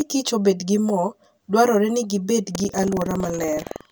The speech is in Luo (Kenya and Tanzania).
kich obed gi mor, dwarore ni gibed gi alwora maler.